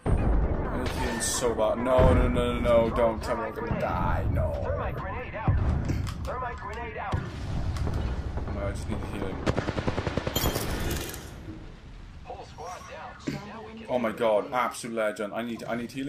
need healing so bad. No, no, no, no, no, don't tell me I'm gonna die. No. Thermite grenade out. Thermite grenade out. Oh my god, I just need healing. Oh my god, absolute legend. I need I need healing